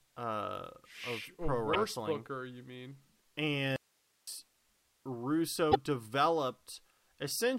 uh, of pro wrestling. Booker, you mean? And Russo developed essentially